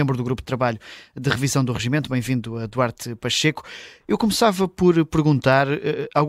membro do Grupo de Trabalho de Revisão do Regimento. Bem-vindo, Duarte Pacheco. Eu começava por perguntar: Augusto